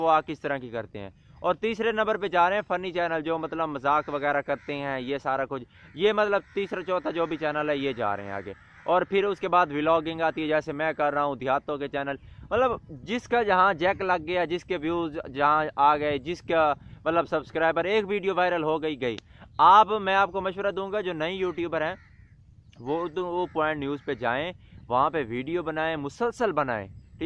وہ آ کس طرح کی کرتے ہیں اور تیسرے نمبر پہ جا رہے ہیں فنی چینل جو مطلب مذاق وغیرہ کرتے ہیں یہ سارا کچھ یہ مطلب تیسرا چوتھا جو بھی چینل ہے یہ جا رہے ہیں آگے اور پھر اس کے بعد ولاگنگ آتی ہے جیسے میں کر رہا ہوں دیہاتوں کے چینل مطلب جس کا جہاں جیک لگ گیا جس کے ویوز جہاں آ گئے جس کا مطلب سبسکرائبر ایک ویڈیو وائرل ہو گئی گئی آپ میں آپ کو مشورہ دوں گا جو نئی یوٹیوبر ہیں وہ وہ پوائنٹ نیوز پہ جائیں وہاں پہ ویڈیو بنائیں مسلسل بنائیں